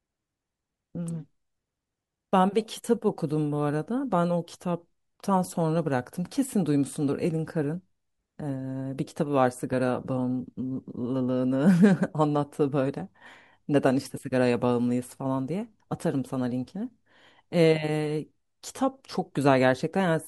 Hı. Ben bir kitap okudum bu arada. Ben o kitaptan sonra bıraktım. Kesin duymuşsundur Elin Kar'ın. e, bir kitabı var sigara bağımlılığını anlattığı böyle. Neden işte sigaraya bağımlıyız falan diye. Atarım sana linkini. E, kitap çok güzel gerçekten. Yani